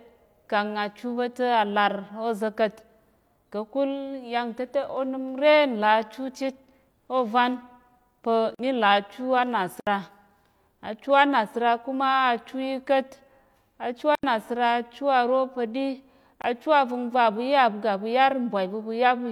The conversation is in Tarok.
kang achu va̱ ta̱ a lar ka̱ ôza̱ ka̱t, ka̱kul ǹyang ta̱ te onəm re nlà achu chit ôvan pa̱ mí là achu ánasəra, achu ánasəra kuma achu yi ka̱t achu ánasəra achu aro pa̱ ɗi achu avəngva ɓu iyà ɓu ga ɓu yar mbwai ɓu, ɓu yáp